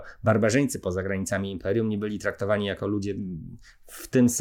Barbarzyńcy poza granicami imperium nie byli traktowani jako ludzie w tym